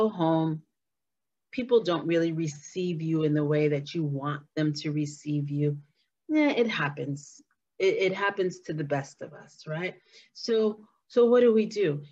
home people don't really receive you in the way that you want them to receive you, yeah, it happens. It, it happens to the best of us, right? So, so what do we do?